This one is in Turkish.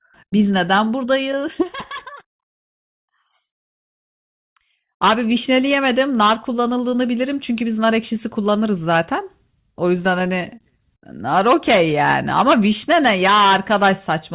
Biz neden buradayız? Abi vişneli yemedim. Nar kullanıldığını bilirim. Çünkü biz nar ekşisi kullanırız zaten. O yüzden hani nar okey yani. Ama vişne ne ya arkadaş